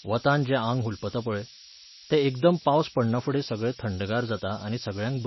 वतांत जें आंग हुलपता पळय, तें एकदम पावस पडनाफुडें सगळें थंडगार जाता आनी सगळ्यांक